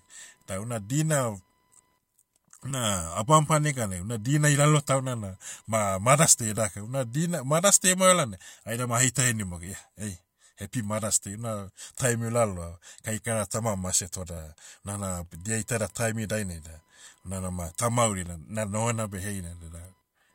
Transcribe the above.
Da una dina, na, ah bampa neganai una dina ilalotauna na, ma, mothers day daka. Una dina, mothers day emaiva laonai, aida ma aheita henim ago ia, ei, happy mothers day una, taimi olaloa. Kaikara tama mase toda, nana, dia iteda taemi dainai da, una nama tamauri da, na nohona beh heina dada,